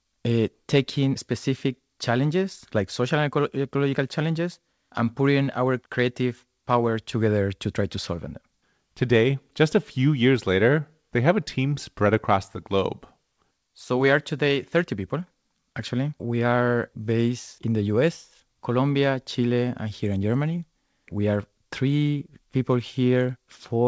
uh, taking specific challenges like social and eco- ecological challenges and putting our creative power together to try to solve them. Today, just a few years later, they have a team spread across the globe. So we are today 30 people, actually. We are based in the US, Colombia, Chile, and here in Germany. We are three people here, four